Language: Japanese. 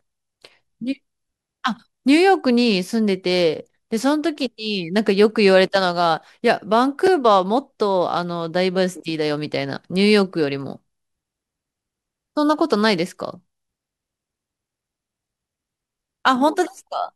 にあ、ニューヨークに住んでて、で、その時になんかよく言われたのが、いや、バンクーバーもっとあの、ダイバーシティだよみたいな、ニューヨークよりも。そんなことないですかあ、本当ですか